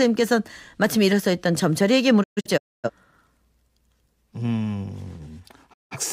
선생님께서는 마침 일어서 있던 점철이에게 물으셨죠. 음, 학생은